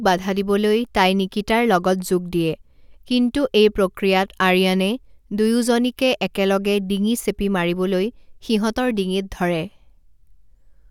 বাধা দিবলৈ তাই নিকিতাৰ লগত যোগ দিয়ে, কিন্তু এই প্ৰক্ৰিয়াত আৰিয়ানে দুয়োজনীকে একেলগে ডিঙি চেপি মাৰিবলৈ সিহঁতৰ ডিঙিত ধৰে।